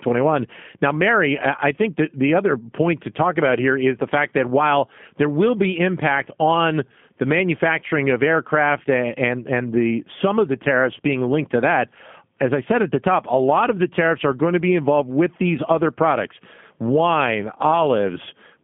21. Now, Mary, I think that the other point to talk about here is the fact that while there will be impact on the manufacturing of aircraft and, and, and the some of the tariffs being linked to that, as I said at the top, a lot of the tariffs are going to be involved with these other products wine, olives,